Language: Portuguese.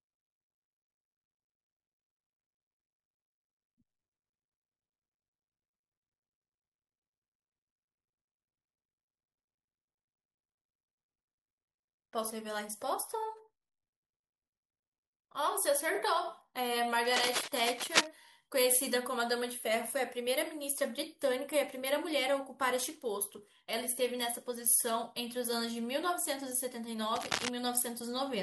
Posso revelar a resposta? Ó, você acertou. É, Margaret Thatcher, conhecida como a Dama de Ferro, foi a primeira ministra britânica e a primeira mulher a ocupar este posto. Ela esteve nessa posição entre os anos de 1979 e 1990,